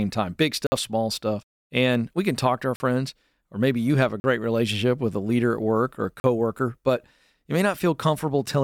time big stuff, small stuff. And we can talk to our friends, or maybe you have a great relationship with a leader at work or a coworker, but you may not feel comfortable telling